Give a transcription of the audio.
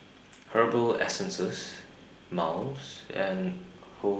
Herbal Essences Miles and